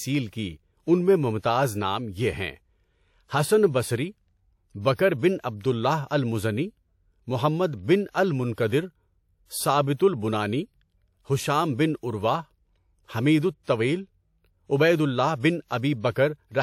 تحصیل کی ان میں ممتاز نام یہ ہیں: حسن بصری، بکر بن عبد اللہ المُزَنِی، محمد بن الْمُنْکَدِر، ثابت البُنانِی، ہشام بن عُروہ، حمید الطویل، عبید اللہ بن ابی بکر